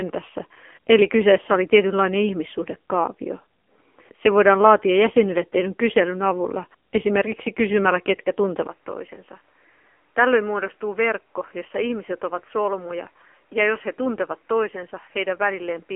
kentässä, eli kyseessä oli tietynlainen ihmissuhdekaavio. Se voidaan laatia jäsenille tehdyn kyselyn avulla, esimerkiksi kysymällä, ketkä tuntevat toisensa. Tällöin muodostuu verkko, jossa ihmiset ovat solmuja, ja jos he tuntevat toisensa, heidän välilleen